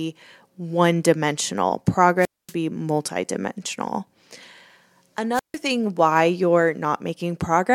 one dimensional. Progress be multidimensional. Another thing why you're not making progress